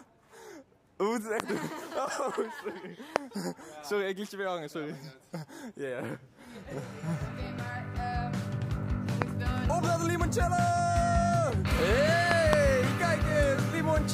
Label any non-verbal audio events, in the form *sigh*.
We moeten het echt doen. *laughs* Oh, sorry. Sorry, ik liet je weer hangen, sorry. Ja, ja. Oké, maar we ehm, moeten Op naar de limoncello! Hey, kijk eens,